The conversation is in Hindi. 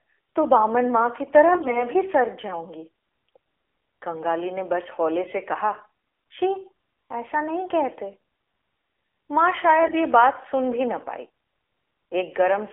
तो बामन माँ की तरह मैं भी सरक जाऊंगी कंगाली ने बस हौले से कहा छी ऐसा नहीं कहते माँ शायद ये बात सुन भी ना पाई एक गरम